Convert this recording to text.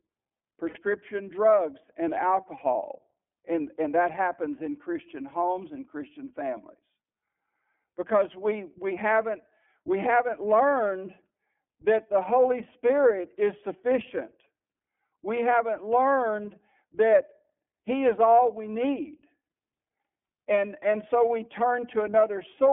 prescription drugs and alcohol. And, and that happens in Christian homes and Christian families. Because we, we, haven't, we haven't learned that the Holy Spirit is sufficient. We haven't learned that He is all we need. And, and so we turn to another